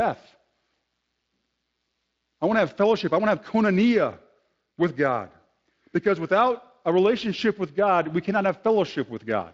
death. I want to have fellowship. I want to have koinonia with God. Because without a relationship with God, we cannot have fellowship with God.